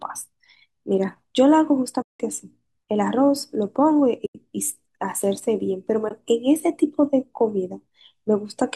compás. Mira, yo lo hago justamente así. El arroz lo pongo y, y- y s- hacerse bien, pero me- en ese tipo de comida me gusta que